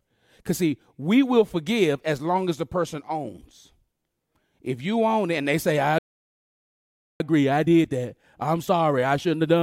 Because, see, we will forgive as long as the person owns. If you own it and they say, I agree, I did that, I'm sorry, I shouldn't have done